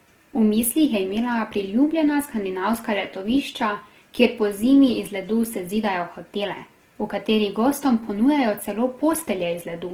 V mislih je imela priljubljena skandinavska letovišča, kjer pozimi iz ledu sezidajo hotele, v katerih gostom ponujajo celo postelje iz ledu.